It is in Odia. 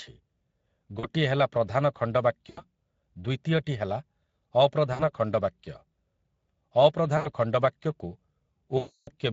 ଗୋଟିଏ ହେଲା ପ୍ରଧାନ ଖଣ୍ଡ ବାକ୍ୟ ଦ୍ୱିତୀୟଟି ହେଲା ଅପ୍ରଧାନ ଖଣ୍ଡ ବାକ୍ୟ, ଅପ୍ରଧାନ ଖଣ୍ଡ ବାକ୍ୟକୁ ଉପବାକ୍ୟ